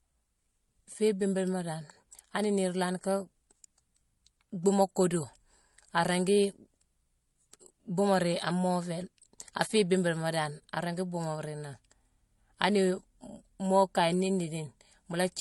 Fiibimbilema dan, ani niir lanni kaa bhuumoo koodu, aringi bhuumoo rii an moovéle-a fiibimbilema dan, aringi bhuumoo ri nangh. Hani moo kaye niinne dii niinne, mu la